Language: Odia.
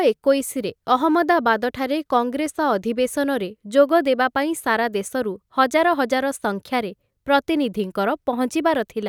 ଏକୋଇଶରେ ଅହମଦାବାଦଠାରେ କଙ୍ଗ୍ରେସ ଅଧିବେଶନରେ ଯୋଗ ଦେବାପାଇଁ ସାରା ଦେଶରୁ ହଜାର ହଜାର ସଂଖ୍ୟାରେ ପ୍ରତିନିଧିଙ୍କର ପହଞ୍ଚିବାର ଥିଲା